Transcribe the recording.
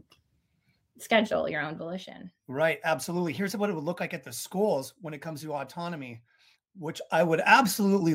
schedule your own volition. Right. Absolutely. Here's what it would look like at the schools when it comes to autonomy, which I would absolutely